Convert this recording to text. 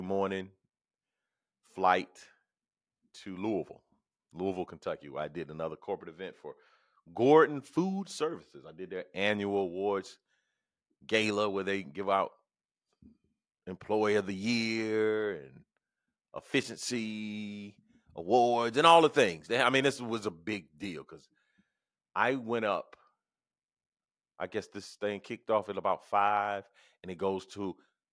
morning flight to Louisville. Louisville, Kentucky, where I did another corporate event for Gordon Food Services. I did their annual awards gala where they give out employee of the year and efficiency awards and all the things. I mean, this was a big deal because I went up. I guess this thing kicked off at about five, and it goes to